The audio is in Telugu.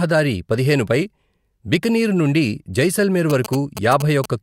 రహదారి పదిహేనుపై బికనీర్ నుండి జైసల్మేర్ వరకు యాభై ఒక్క